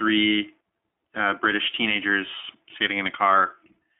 three uh, british teenagers sitting in a car